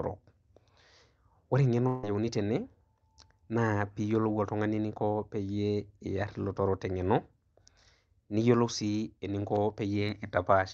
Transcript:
Ore eng'eno nayieuni tene, naa piyiolou oltung'ani eninko peyie iyar ilotorok teng'eno, niyiolou si eninko peyie intapaash